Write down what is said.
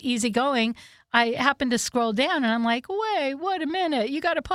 easygoing, I happened to scroll down and I'm like, wait, what a minute, you got a